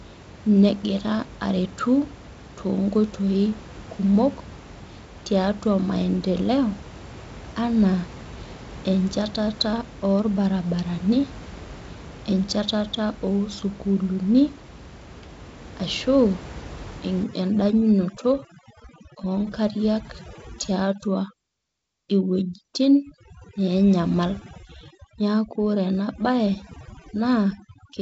negirae aretu too nkoitoi kumok tiatua maendeleo anaa enchatata ol aribarani. enchatata osukuuluni. ashi edanyunoto oo nkariak tiatua iwuejitin neenyamaliki. neeku ore ena bae naa kisidai